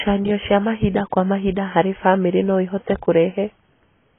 Ngucanio cia mahinda kwa mahinda harĩ bamĩrĩ no ihote kũrehe